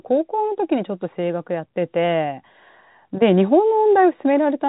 高校の時にちょっと声楽やってて、で、日本の音大を勧められた